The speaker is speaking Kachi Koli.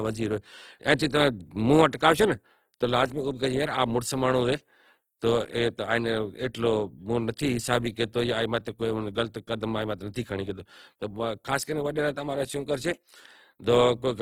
کہاشیں یار مڑس مانڑو سے خاص کرے وڈیرا ہمارا شوں کرشے پنڑ